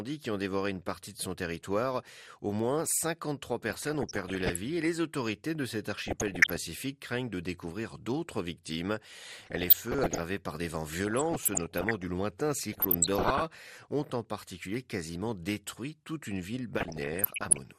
qui ont dévoré une partie de son territoire. Au moins 53 personnes ont perdu la vie et les autorités de cet archipel du Pacifique craignent de découvrir d'autres victimes. Les feux aggravés par des vents violents, ceux notamment du lointain cyclone Dora, ont en particulier quasiment détruit toute une ville balnéaire à Maui.